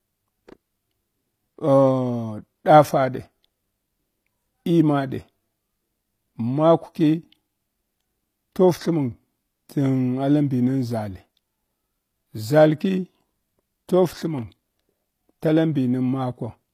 ah ɗazaɗe, imada makwki tof thmang tan alambinin zale, ʒalki tof thmang talambinin makwa